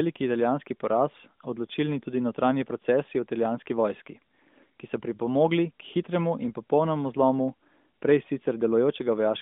veliki italijanski poraz odločilni tudi notranji procesi v italijanski vojski, ki so pripomogli k hitremu in popolnemu zlomu prej sicer delujočega